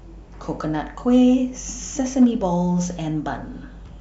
Coconut Kuih Sesame Balls and Bun